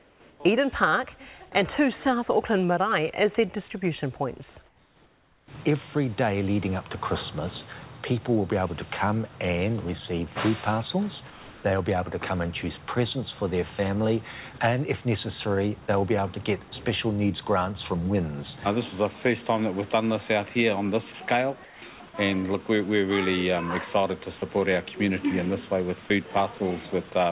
Eden Park and two South Auckland marae as their distribution points. Every day leading up to Christmas, people will be able to come and receive food parcels, They'll be able to come and choose presents for their family, and if necessary, they'll be able to get special needs grants from WINZ. Now, this is the first time that we've done this out here on this scale, and look, we're, we're really um, excited to support our community in this way with food parcels, with uh,